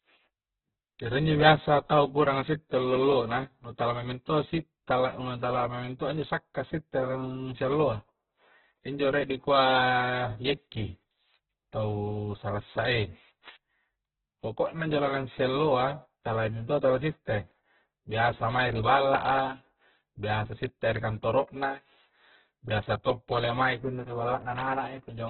Jari injo biasa tau kurang asetta lo-allona nu tala maengmi to sitte tala ngu tala maeng nu sakka sitte rong sialloa injo re' dikua je'ki tau salassae pokoknya injo lallingsialloa tala minto tala sitte. biasa mae ri balla a, biasa sitte ri kantoro'na biasa to pole mae kunni ri balla na anak-anak e, kunjo